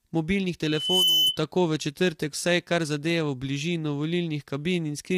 Mobilnih telefonov tako v četrtek, vsaj kar zadevo bližino volilnih kabin in